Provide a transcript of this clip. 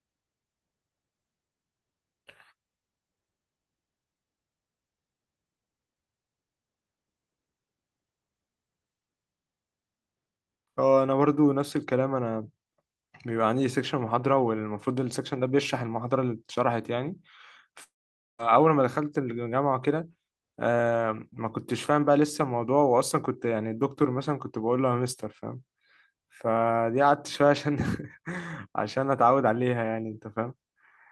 اه انا برضو نفس الكلام انا بيبقى عندي سيكشن محاضرة والمفروض السيكشن ده بيشرح المحاضرة اللي اتشرحت يعني فاول ما دخلت الجامعه كده آه ما كنتش فاهم بقى لسه الموضوع واصلا كنت يعني الدكتور مثلا كنت بقول له يا مستر فاهم فدي قعدت شويه عشان عشان اتعود عليها يعني انت فاهم